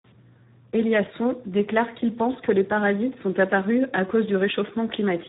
Eliason déclare qu'il pense que les parasites sont apparus à cause du réchauffement climatique.